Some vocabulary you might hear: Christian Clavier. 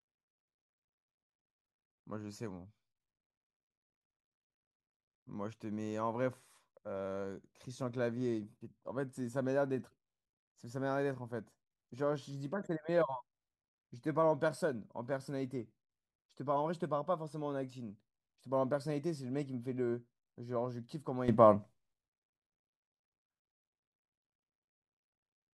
Moi, je sais, moi. Moi, je te mets en vrai f- euh, Christian Clavier. En fait, c'est sa manière d'être. C'est sa manière d'être, en fait. Genre, je, je dis pas que c'est les meilleurs. hein. Je te parle en personne, en personnalité. Je te parle en vrai, je te parle pas forcément en acting. Je te parle en personnalité, c'est le mec qui me fait le. Genre, je kiffe comment il parle.